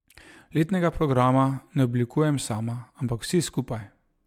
Letnega programa ne oblikujem sama, ampak vsi skupaj.